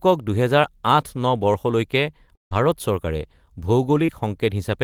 ২০০৮-০৯ বৰ্ষলৈকে ভাৰত চৰকাৰে ভৌগোলিক সংকেত হিচাপে